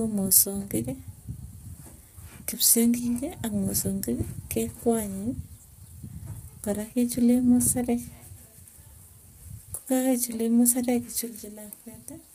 mosongiki, kipsongiiki ak mosongiki kekwanye, kora kechulee musarek, ko ka kaichulee muserek ichulchi lakweeti,